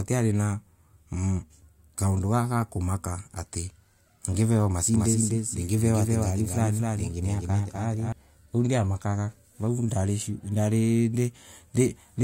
vatiari na mmh kaonalo gakaga kumaka atay ngavewa macedesi ati ngevewa ngari Fulani ata ngineka ati lay vau ndiamakaga vau ndari ndi